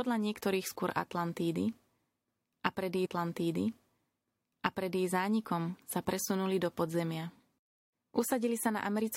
podľa niektorých skôr Atlantídy, a pred jej zánikom sa presunuli do podzemia. Usadili sa na americkom